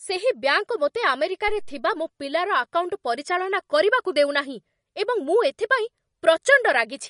ସେହି ବ୍ୟାଙ୍କ ମୋତେ ଆମେରିକାରେ ଥିବା ମୋ ପିଲାର ଆକାଉଣ୍ଟ ପରିଚାଳନା କରିବାକୁ ଦେଉ ନାହିଁ, ଏବଂ ମୁଁ ଏଥିପାଇଁ ପ୍ରଚଣ୍ଡ ରାଗିଛି।